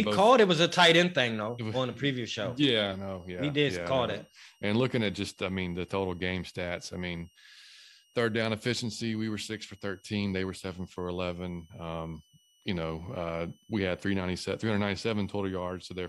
both, called it was a tight end thing though was, on the previous show. Yeah, no, yeah, we did yeah, it. And looking at just I mean the total game stats, I mean third down efficiency, we were six for 13, they were seven for 11. Um, you know, uh, we had 397, 397 total yards So they're